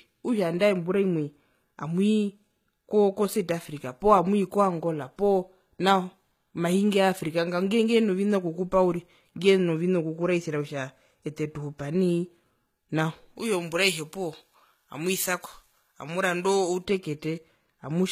okutja nandae ombura imwe amwii ko ko suid africa poo atwii ko angola omahi inga wa africa nga uriri nge ngeno vina okukupa uriri ngeno vina okukuraisira kutja ete tuhupa nai nao, okutja ombura aihe amwisako amuranda outekete